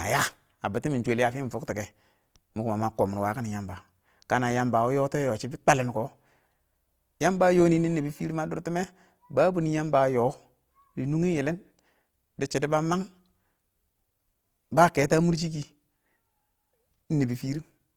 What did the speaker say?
yə, a bittin mɪn shwali a fɪ mɪ foktʊ kɛ, mɔ kʊmə mə komɪn wakin yamba, kana yamba wo yote yo shibi twalin kɔ yamba a yoni nɪn nɪbɪ fɪrɪm ə dʊrtɪmɛ babʊ nɪ ɪng yəmbə ə yɔɔ dɪ nungi yɪlɪn, dɪ shɪdo ba mang ,ba keta mʊr shɪ kɪ ɪng nɪbɪ firim